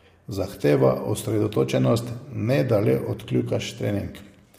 Zahteva osredotočenost, ne da le odkljukaš trening.